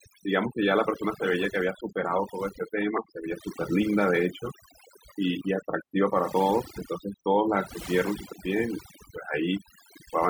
digamos que ya la persona se veía que había superado todo ese tema, se veía súper linda, de hecho, y, y atractiva para todos, entonces todos la acogieron súper bien y y, pues ahí fue